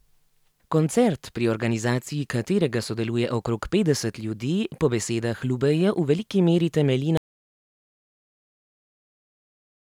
Koncert, pri organizaciji katerega sodeluje okrog petdeset ljudi, po besedah Lubejeve v veliki meri temelji